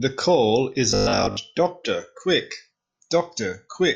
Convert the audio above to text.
The call is a loud "doctor-quick doctor-quick